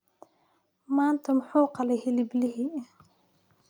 Maanta muxuu qalay hiliblihii?